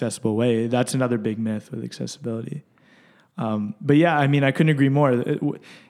accessible way. That's another big myth with accessibility. Um, but yeah, I mean, I couldn't agree more. Uh,